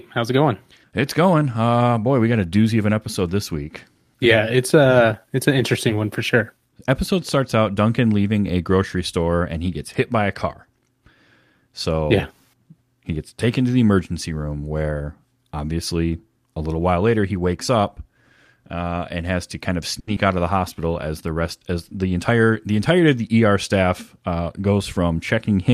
how's it going? It's going. Uh, boy, we got a doozy of an episode this week. Yeah, it's a uh, it's an interesting one for sure. Episode starts out Duncan leaving a grocery store and he gets hit by a car. So yeah. he gets taken to the emergency room where obviously a little while later he wakes up uh, and has to kind of sneak out of the hospital as the rest as the entire the entirety of the ER staff uh, goes from checking him